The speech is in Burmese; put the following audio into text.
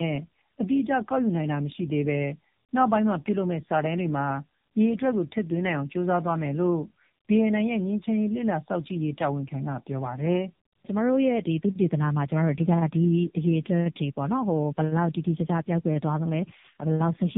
ဲ့အတိအကျကောက်ယူနိုင်တာမရှိသေးပဲနောက်ပိုင်းမှာပြုလုပ်မဲ့စာတမ်းတွေမှာအရေးအတွက်ကိုထည့်သွင်းနိုင်အောင်စူးစမ်းသွားမယ်လို့ BNN ရဲ့ငင်းချင်းရေးလှစ်လာစောက်ကြည့်ရေးတာဝန်ခံကပြောပါတယ်ကျမတို့ရဲ့ဒီသူတည်တနာမှာကျမတို့အဓိကဒီအရေးအတွက်ဒီပေါ့နော်ဟိုဘလောက်တိတိကျကျပြောက်ွယ်သွားသလဲဘလောက်ဆက်ရှ